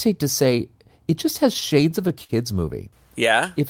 to say, it just has shades of a kid's movie. Yeah. If